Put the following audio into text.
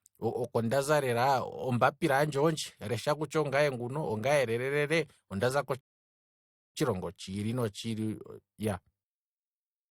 Oko ndaza lela ombaapila handje ondji, lesha kutya ngaye nguno, ongaye lele lel, ondaza kotshilongo tshiili notshiili iyaaa.